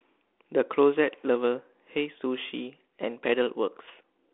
The Closet Lover Hei Sushi and Pedal Works